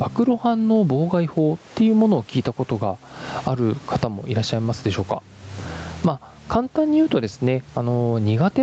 暴露反応妨害法っていうものを聞いたことがある方もいらっしゃいますでしょうかまあ簡単に言うとですね、あの苦手